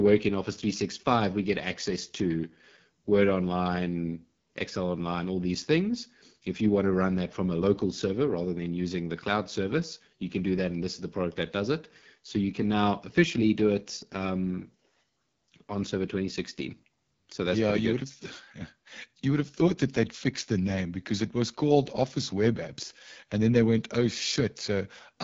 work in Office 365, we get access to Word Online, Excel Online, all these things. If you want to run that from a local server rather than using the cloud service, you can do that, and this is the product that does it. So you can now officially do it um, on Server 2016. So that's yeah. You would have th- you would have thought that they'd fix the name because it was called Office Web Apps, and then they went, oh shit, so